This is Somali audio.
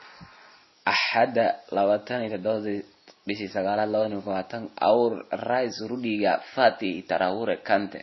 Axad 27.09.2020: Aouar, Rice, Rudiger, Fati, Torreira, Kante